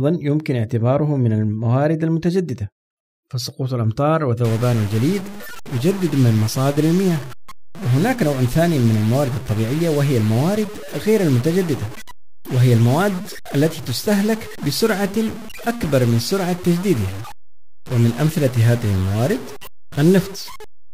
أيضا يمكن اعتباره من الموارد المتجددة فسقوط الأمطار وذوبان الجليد يجدد من مصادر المياه وهناك نوع ثاني من الموارد الطبيعية وهي الموارد غير المتجددة وهي المواد التي تستهلك بسرعة أكبر من سرعة تجديدها ومن أمثلة هذه الموارد النفط